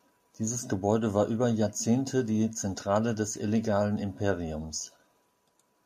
Dieses Gebäude war über Jahrzehnte die Zentrale des illegalen Imperiums.